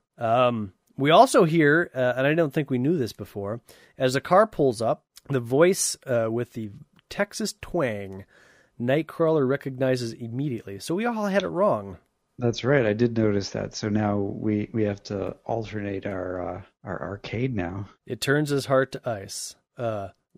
Um, we also hear, uh, and I don't think we knew this before, as the car pulls up, the voice uh, with the Texas twang, Nightcrawler recognizes immediately. So we all had it wrong. That's right. I did notice that. So now we we have to alternate our uh, our arcade now. It turns his heart to ice. Uh,